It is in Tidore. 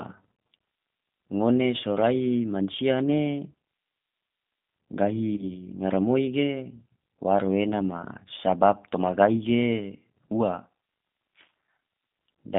ngone sorai mansia ne gahi ngaramoi ge waro ena ma sabab toma gai ge ua,